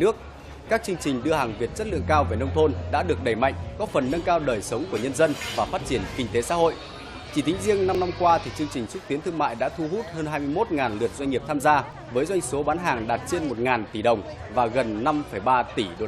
nước. Các chương trình đưa hàng Việt chất lượng cao về nông thôn đã được đẩy mạnh, góp phần nâng cao đời sống của nhân dân và phát triển kinh tế xã hội. Chỉ tính riêng 5 năm qua thì chương trình xúc tiến thương mại đã thu hút hơn 21.000 lượt doanh nghiệp tham gia với doanh số bán hàng đạt trên 1.000 tỷ đồng và gần 5,3 tỷ đô